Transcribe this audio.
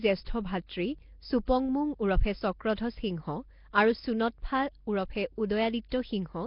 জ্যেষ্ঠ ভ্ৰাতৃ চুপংমুং ওৰফে চক্ৰধ্বজ সিংহ আৰু চুন্যৎফা ওৰফে উদয়াদিত্য সিংহ